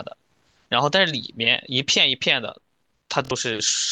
的。然后但是里面一片一片的，它都是生